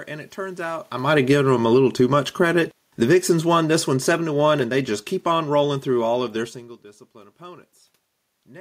and it turns out I might have given them a little too much credit. The Vixens won this one 7 to 1, and they just keep on rolling through all of their single discipline opponents.